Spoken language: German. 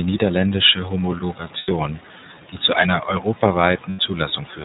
niederländische Homologation, die zu einer europaweiten Zulassung führte.